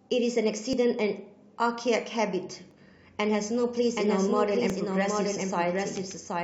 it is an accident and archaic habit and has no place in our modern and progressive society